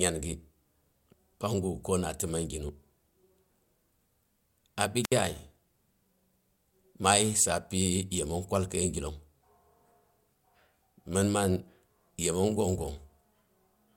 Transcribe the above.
nyangi pang gu koma ti man ginu. A bigyai ma yissa, pyi yemong kiral kəi gilong. min man yemong gung gung,